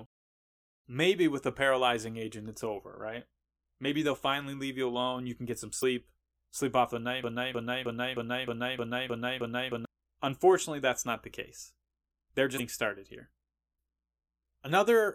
Maybe with a paralyzing agent, it's over, right? Maybe they'll finally leave you alone. You can get some sleep, sleep off the nightmares Unfortunately, that's not the case. They're just getting started here. Another